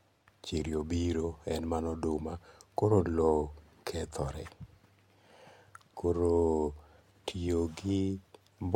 chiri obiro en mana oduma, koro lowo kethore, koro tiyogi